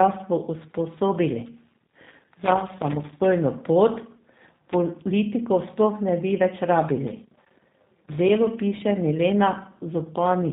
zdravstvo usposobili za samostojno pot, politikov sploh ne bi več rabili, v Delu piše Milena Zupanič.